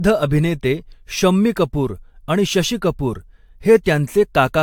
अभिनेते शम्मी कपूर आणि शशी कपूर हे त्यांचे काका